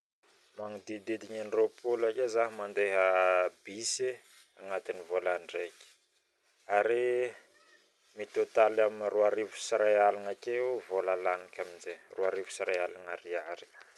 Magnodidigny indroapolo ake zah mandeh bus agnatiny volandraiky ary mitotaly am 12000AR akeo vola laniny aminjegny